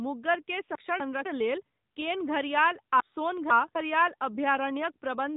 मुग्गर के संरक्षण लेल केन घरियाल आ सोन घरियाल अभयारण्यक प्रबन्धन